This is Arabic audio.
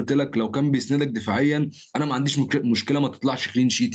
قلت لك لو كان بيسندك دفاعيا انا ما عنديش مك- مشكله ما تطلعش كلين شيت